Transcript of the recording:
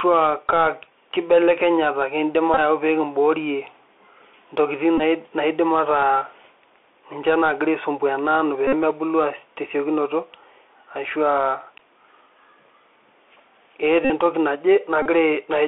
we bring to prevent things that are preventing this wheat from growing fast or there is something they are